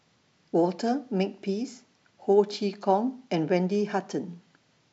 Walter Makepeace Ho Chee Kong and Wendy Hutton